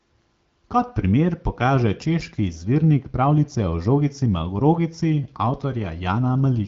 Kot primer pokaže češki izvirnik pravljice o žogici Marogici avtorja Jana